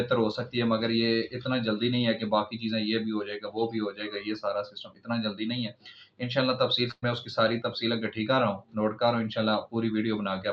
बेहतर हो सकती है मगर ये इतना जल्दी नहीं है कि बाकी चीज़ें ये भी हो जाएगा वो भी हो जाएगा ये सारा सिस्टम इतना जल्दी नहीं है इन तफसील से मैं उसकी सारी तफसील ठीक आ रहा हूँ नोट कर रहा हूँ इन पूरी वीडियो बना के